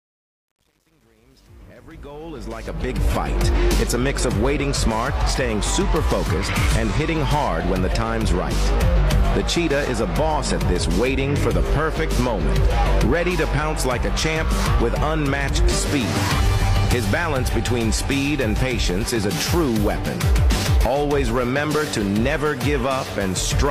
tough world of chasing dreams, every goal is like a big fight. It's a mix of waiting smart, staying super focused, and hitting hard when the time's right. The cheetah is a boss at this, waiting for the perfect moment, ready to pounce like a champ with unmatched speed. His balance between speed and patience is a true weapon. Always remember to never give up and strike